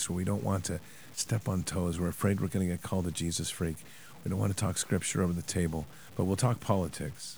where we don't want to step on toes, we're afraid we're going to get called a Jesus freak. We don't want to talk scripture over the table, but we'll talk politics